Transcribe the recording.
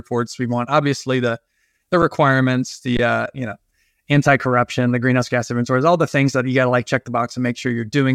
reports, we want obviously the the requirements, the uh, you know anti-corruption, the greenhouse gas inventories, all the things that you got to like check the box and make sure you're doing